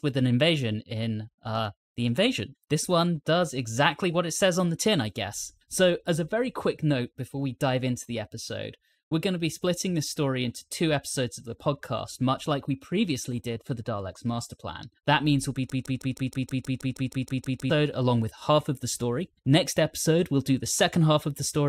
with an invasion in, uh, the invasion. This one does exactly what it says on the tin, I guess. So, as a very quick note before we dive into the episode, we're going to be splitting this story into two episodes of the podcast, much like we previously did for the Daleks Master Plan. That means we'll be episode, along with half of the story. Next episode, we'll do the second half of the story